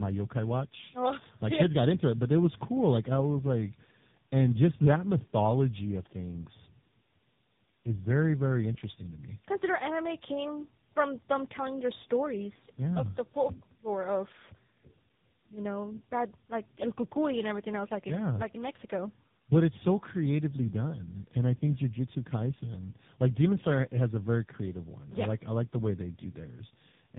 my yokai watch, oh, my yeah. kids got into it, but it was cool. Like I was like, and just that mythology of things is very very interesting to me because their anime came from them telling their stories yeah. of the folklore of you know bad like el cucuy and everything else like in yeah. like in Mexico but it's so creatively done and i think jujutsu kaisen like demon slayer has a very creative one yeah. i like i like the way they do theirs